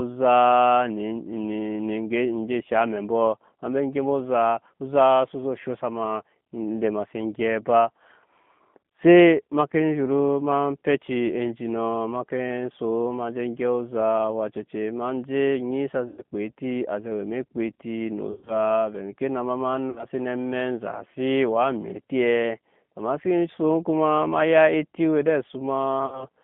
ozaa ne eŋge shaŋ amɛ mbɔ ma ba gema oza ozaa xso zɛ sho sa ma enda ma sen gyɛp ba se ma mke zhuru en pɛci enginɔ ma ke son ma je gyɛp oza awa acece ma je onyi sa kpa eti a zɛ we eme kpa eti no ozaa a vɛ deke na ma ma naase ni amɛk enzasi waa ma etiɛ ma seen son kuma ma ya eti we ed'asu ma